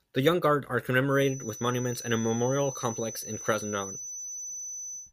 The "Young Guard" are commemorated with monuments and a memorial complex in Krasnodon.